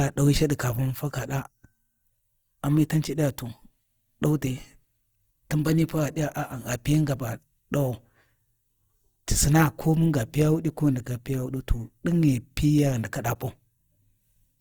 gha ghu ɗawi shadi kafun mun faka ɗaa, Amitan ci ɗiya to ɗau dai, tunbani pha gha pi mun gaba ɗawau, ci sina ko munga piya wuɗi ko ghi ndaka piya wuɗu to ko din ghi ghu piyiya ghi ndaka ɗa bau.